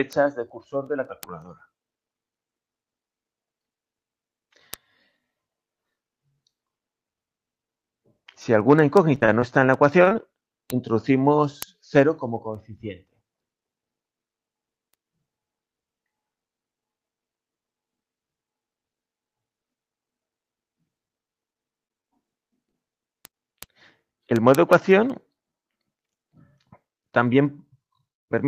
flechas del cursor de la calculadora. Si alguna incógnita no está en la ecuación, introducimos 0 como coeficiente. El modo ecuación también permite